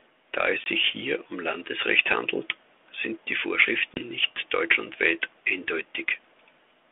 Da es sich hier um Landesrecht handelt, sind die Vorschriften nicht deutschlandweit eindeutig.